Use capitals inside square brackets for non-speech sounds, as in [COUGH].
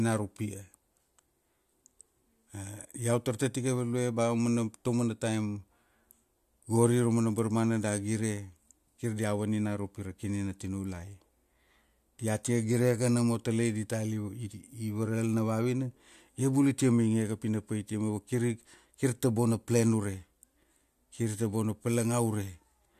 upia. [HESITATION] Iau tartatike value ba aumana taumana taim, gori raumana barmana da gire, kir dia vaninara pira kini na tinaulai. Dia te giregege nomo talai diatal i varal na vavina, ia bula itia mainge pina paitia ma vakiri, kir ta bona plen ure, kir ta bona palanga ure